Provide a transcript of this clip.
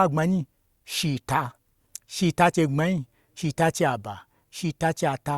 chiwagbmanyi, shita, shita chei gbmanyi, shita cheiaba, shita chei ata,